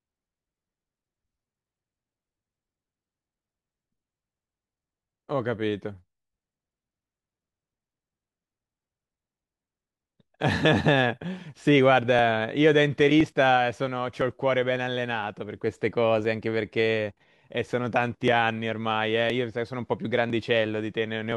Ho capito. Sì, guarda, io da interista sono, c'ho il cuore ben allenato per queste cose, anche perché eh, sono tanti anni ormai. eh. Io sai, sono un po' più grandicello di te, ne, ne ho